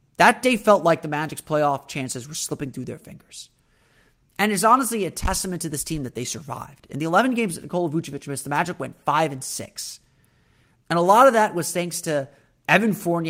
That day felt like the Magic's playoff chances were slipping through their fingers. And it's honestly a testament to this team that they survived. In the 11 games that Nikola Vucevic missed, the Magic went 5 and 6. And a lot of that was thanks to Evan Fournier